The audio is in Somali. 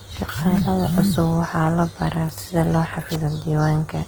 Shaqaalaha cusub waxaa la baraa sida loo xafido diiwaanka.